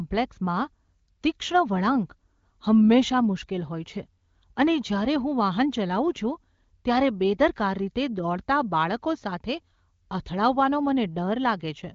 કોમ્પ્લેક્સમાં તીક્ષ્ણ વળાંક હંમેશા મુશ્કેલ હોય છે અને જ્યારે હું વાહન ચલાવું છું ત્યારે બેદરકાર રીતે દોડતા બાળકો સાથે અથડાવાનો મને ડર લાગે છે.